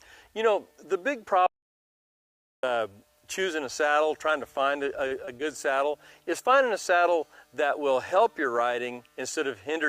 You know, the big problem uh, choosing a saddle, trying to find a, a good saddle, is finding a saddle that will help your riding instead of hinder